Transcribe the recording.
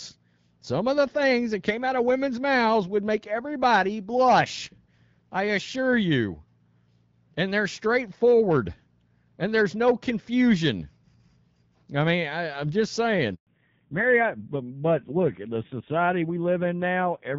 some of the things that came out of women's mouths would make everybody blush. I assure you. And they're straightforward. And there's no confusion. I mean, I, am just saying. Marriott, but, but look, the society we live in now,